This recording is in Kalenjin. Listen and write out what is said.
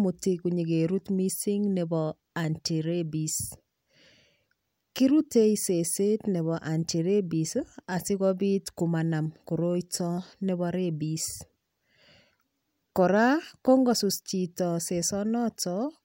komutin konyikerut mising nebo anti rabis kirutei seset nebo anti rabies asikopit komanam koroito nebo rabies kora kongosus chito sesonoto